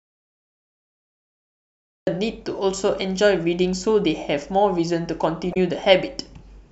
need to also enjoy reading so they have more reason to continue the habit